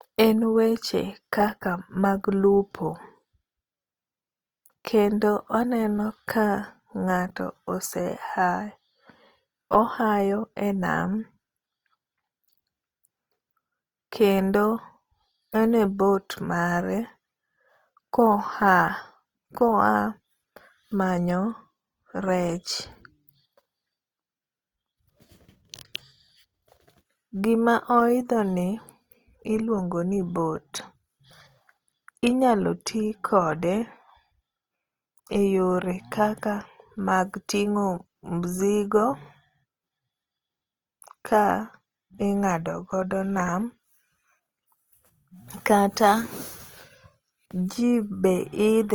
en weche kaka mag lupo. Kendo aneno ka ng'ato oseha ohayo e nam kendo en e boat mare ko oa ko oa manyo rech. Gi ma oidho ni iluongo ni boat ,inyalo ti kode e yore kaka mag ting'o mzigo ka ingado godo nam kata ji be idhe